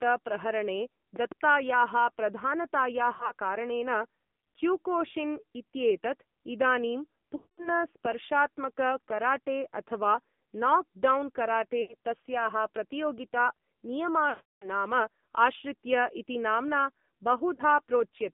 प्रहरणे दत्तायाः प्रधानतायाः कारणेन क्युकोशिन् इत्येतत् इदानीं पूर्ण स्पर्शात्मक कराटे अथ वा नाक् डौन् कराटे तस्याः प्रतियोगिता नियमानां नाम आश्रित्य इति नाम्ना बहुधा प्रोच्यते।